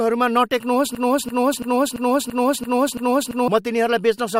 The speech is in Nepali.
फुलहरूमा नटेक्नुहोस् म तिनीहरूलाई बेच्न